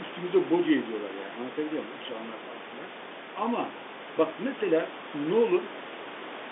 üstümüze boca ediyorlar yani anlatabiliyor muyum? Uçanlar falan filan. Ama bak mesela ne olur